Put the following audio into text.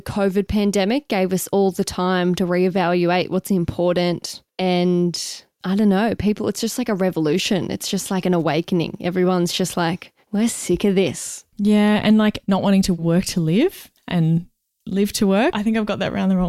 COVID pandemic gave us all the time to reevaluate what's important. And I don't know, people, it's just like a revolution. It's just like an awakening. Everyone's just like, we're sick of this. Yeah. And like not wanting to work to live and live to work. I think I've got that round the wrong